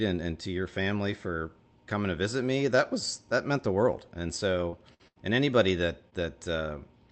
and, and to your family for coming to visit me that was that meant the world and so and anybody that that uh,